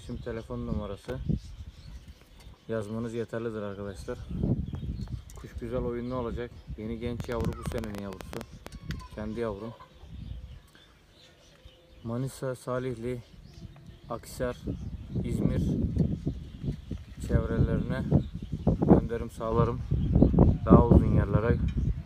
telefon numarası yazmanız yeterlidir arkadaşlar. Kuş güzel oyunlu olacak. Yeni genç yavru bu senenin yavrusu. Kendi yavrum. Manisa, Salihli, Akisar, İzmir çevrelerine gönderim sağlarım. Daha uzun yerlere